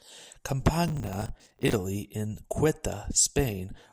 Campagna, Italy and Ceuta, Spain